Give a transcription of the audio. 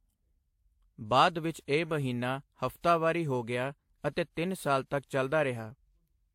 ਬਾਅਦ ਵਿੱਚ ਇਹ ਮਹੀਨਾ ਹਫ਼ਤਾਵਾਰੀ ਹੋ ਗਿਆ ਅਤੇ ਤਿੰਨ ਸਾਲ ਤੱਕ ਚਲਦਾ ਰਿਹਾ।